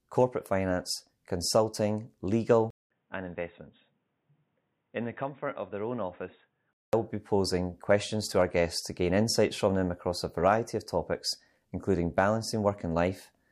corporate finance, consulting, legal, and investments. In the comfort of their own office, I will be posing questions to our guests to gain insights from them across a variety of topics, including balancing work and life,